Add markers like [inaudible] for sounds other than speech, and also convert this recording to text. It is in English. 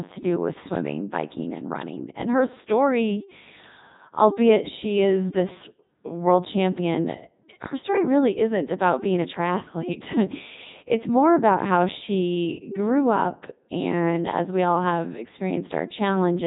to do with swimming, biking, and running. And her story, albeit she is this world champion, her story really isn't about being a triathlete. [laughs] it's more about how she grew up and as we all have experienced our challenges,